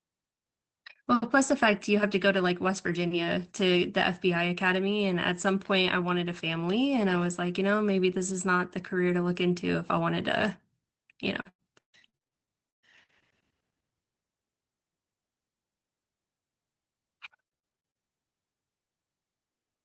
Well, plus the fact you have to go to like West Virginia to the FBI Academy. And at some point, I wanted a family. And I was like, you know, maybe this is not the career to look into if I wanted to, you know.